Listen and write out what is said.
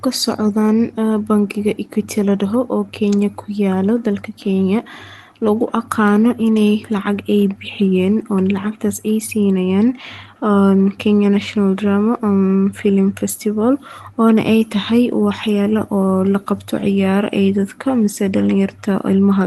kasocdo bankiga oo kuyaalo dalka kenya, oo lagu yaqaano inaay lacag bixiyaan, oo ilmaha